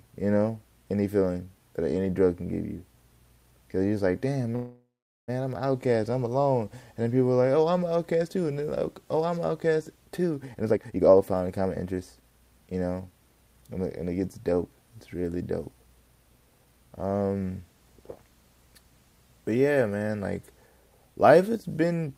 you know? Any feeling that any drug can give you. Cause you're just like, damn man, I'm an outcast, I'm alone. And then people are like, Oh, I'm an outcast too and they're like, Oh, I'm an outcast too and it's like you can all oh, find a common interest, you know? And it, and it gets dope. It's really dope. Um but yeah, man, like life has been